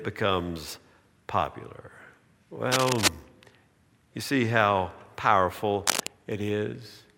becomes popular. Well, you see how powerful it is.